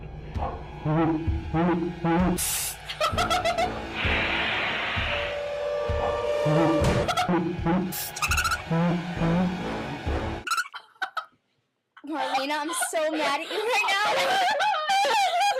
head? Marlena, I'm so mad at you right now.